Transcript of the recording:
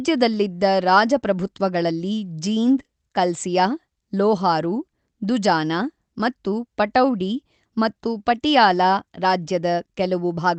ರಾಜ್ಯದಲ್ಲಿದ್ದ ರಾಜಪ್ರಭುತ್ವಗಳಲ್ಲಿ ಜೀಂದ್, ಕಲ್ಸಿಯಾ, ಲೋಹಾರು, ದುಜಾನಾ ಮತ್ತು ಪಟೌಡಿ ಮತ್ತು ಪಟಿಯಾಲ ರಾಜ್ಯದ ಕೆಲವು